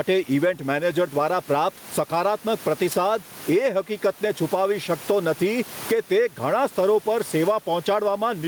માટે event manager દ્વારા પ્રાપ્ત સકારાત્મક પ્રતિસાદ એ હકીકતને છુપાવી શકતો નથી કે તે ઘણા સ્તરો પર સેવા પહોંચાડવામાં